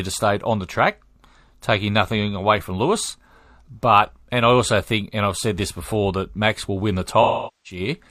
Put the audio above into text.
you'd have stayed on the track, taking nothing away from Lewis. But, and I also think, and I've said this before, that Max will win the title year,